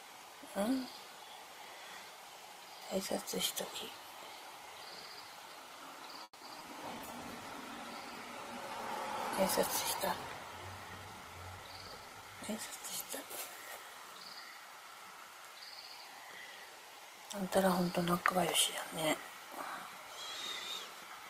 うん挨拶しとき挨拶した挨拶したあんたら本当仲良しやね